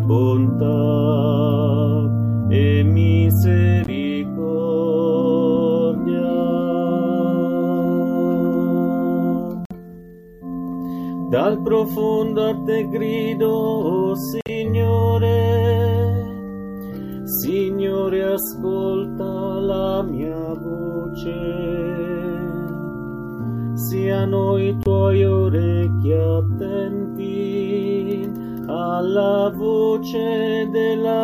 Dal profondo a te grido, oh Signore, Signore ascolta la mia voce, siano i tuoi orecchi attenti alla voce della